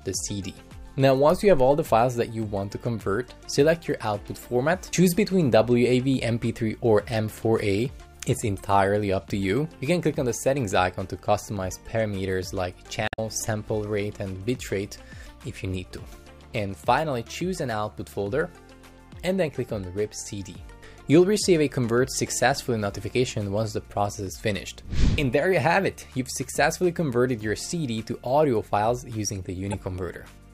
the CD. Now once you have all the files that you want to convert, select your output format, choose between WAV, MP3 or M4A, it's entirely up to you. You can click on the settings icon to customize parameters like channel, sample rate and bitrate if you need to. And finally choose an output folder and then click on the RIP CD. You'll receive a convert successfully notification once the process is finished. And there you have it! You've successfully converted your CD to audio files using the Uniconverter.